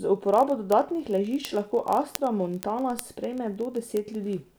uporabo dodatnih ležič lahko Astra Montana sprejme do deset ljudi.